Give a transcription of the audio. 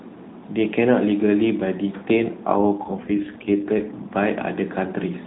they cannot legally by detained our confiscated by other countries